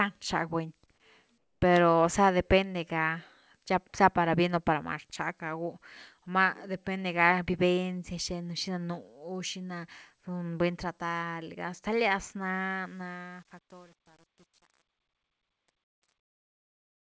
gichag buny pero osea depende ga ya sea para bien o para mal rchag gagu, numa depende ga vivencia xtenu, xina nú xina run buny tratar liga, stalias na, na factores para gichagu, per de que rchag buny-rchag buny.